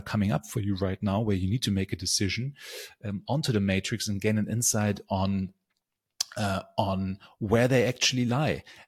coming up for you right now where you need to make a decision um, onto the matrix and gain an insight on uh, on where they actually lie